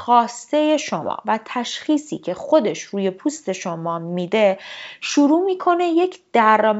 خواسته شما و تشخیصی که خودش روی پوست شما میده شروع میکنه یک درمان